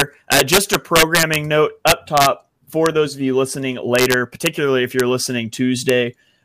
Uh, just a programming note up top for those of you listening later, particularly if you're listening Tuesday